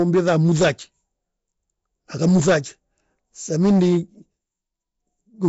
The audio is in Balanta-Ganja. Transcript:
unbiiŧa anmúŧi haj, aga múŧi haj, samndi